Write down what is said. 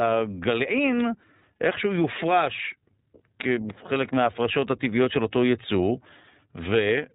הגלעין איכשהו יופרש כחלק מההפרשות הטבעיות של אותו יצור, וככה